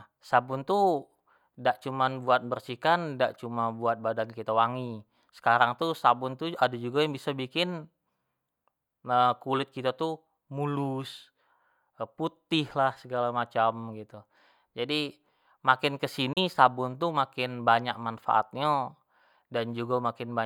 sabun tuh dak cumin buat bersihkan dak cuman buat badan kito wangi, sekarang tu sabun tu ado jugo yang biso bikin kulit kito tu mulus, putih lah, segalo macam gitu, jadi makin kesini sabun, itu makin banyak manfaat nyo dan jugo makin